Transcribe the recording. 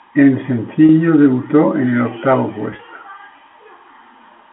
En sencillo debutó en el octavo puesto.